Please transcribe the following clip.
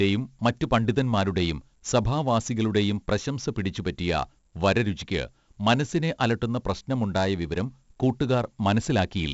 മറ്റു പണ്ഡിതന്മാരുടേയും സഭാവാസികളുടേയും പ്രശംസ പിടിച്ചുപറ്റിയ വരരുചിയ്ക്ക് മനസ്സിനെ അലട്ടുന്ന പ്രശ്നമുണ്ടായ വിവരം കൂട്ടുകാർ മനസ്സിലാക്കിയില്ലേ